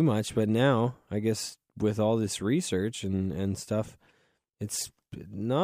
much. But now, I guess with all this research and, and stuff, it's not